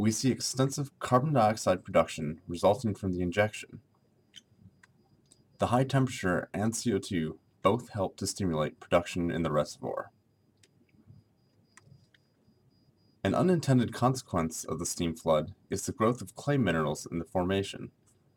we see extensive carbon dioxide production resulting from the injection. The high temperature and CO2 both help to stimulate production in the reservoir. An unintended consequence of the steam flood is the growth of clay minerals in the formation.